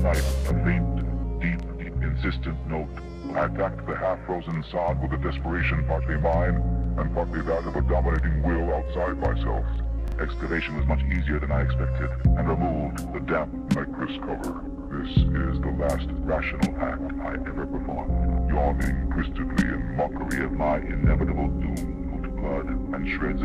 night a faint, deep, insistent note. I attacked the half-frozen sod with a desperation partly mine and partly that of a dominating will outside myself. Excavation was much easier than I expected, and removed the damp nitrous cover. This is the last rational act I ever performed of my inevitable doom of blood and shreds